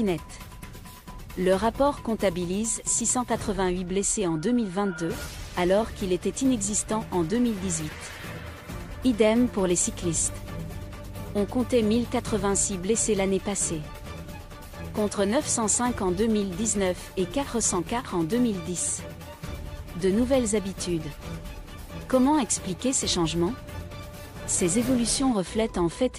Le rapport comptabilise 688 blessés en 2022, alors qu'il était inexistant en 2018. Idem pour les cyclistes. On comptait 1086 blessés l'année passée, contre 905 en 2019 et 404 en 2010. De nouvelles habitudes. Comment expliquer ces changements Ces évolutions reflètent en fait